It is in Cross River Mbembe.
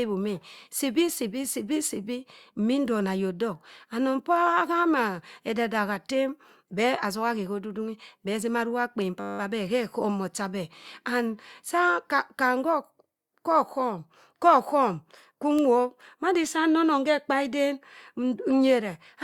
bhim eh. Sibi, sibi. sibi, sibi imindona ayok dok. Anong p'ahama edadagha tem, beh asoha akhe ho ododunghi beh sima arugha akpen p'abeh ghe eghom mot chi abeh. And ham kho aghọm kwa nwop. Madi sa nne onọng khe ekpariden. Nyere,